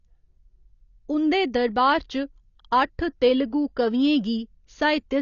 उं'दे दरबार च, अट्ठ तेलुगु कवियें गी साहित्य